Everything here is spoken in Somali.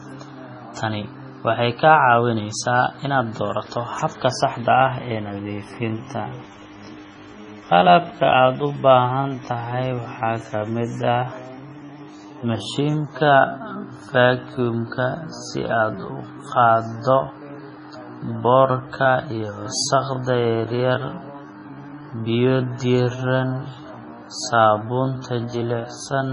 Tani waxay kaa caawineysaa inaad doorato habka saxda ah ee nadiifinta. Qalabka aad u baahan tahay waxaa ka mid ah: mashiinka vacuum ka si aad u qaaddo boodhka iyo wasakhda yar yar, biyo diirran, saabuunta jilicsan